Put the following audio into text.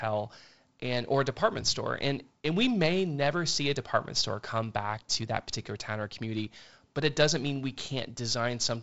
and or a department store and and we may never see a department store come back to that particular town or community but it doesn't mean we can't design something